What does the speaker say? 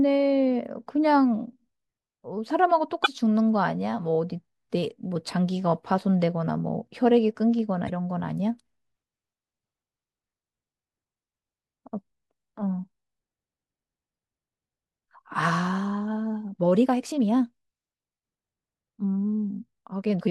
걔네 그냥 어, 사람하고 똑같이 죽는 거 아니야? 뭐 어디 내, 뭐 장기가 파손되거나 뭐 혈액이 끊기거나 이런 건 아니야? 어. 아, 머리가 핵심이야? 음. 하긴 그